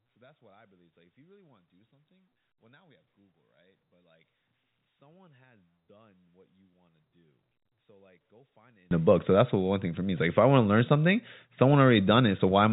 So that's what I believe. It's like if you really want to do something, well, now we have Google, right? But like someone has done what you want to do. So like go find it in a book. So that's what one thing for me is like if I want to learn something, someone already done it. So why am